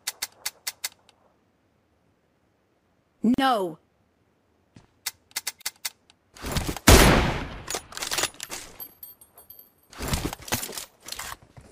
No.